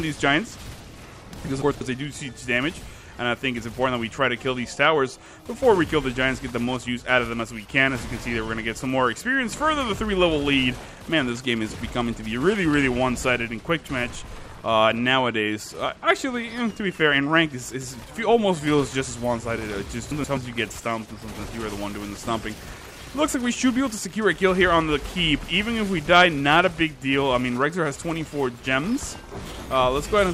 these Giants because, of course, they do see damage. And I think it's important that we try to kill these towers before we kill the Giants, get the most use out of them as we can. As you can see, that we're going to get some more experience, further the three-level lead. Man, this game is becoming to be really, really one-sided and quick match uh, nowadays. Uh, actually, to be fair, in ranked, is, is almost feels just as one-sided. Uh, just sometimes you get stumped, and sometimes you are the one doing the stumping. Looks like we should be able to secure a kill here on the keep. Even if we die, not a big deal. I mean, Rexxar has 24 gems. Uh, let's go ahead and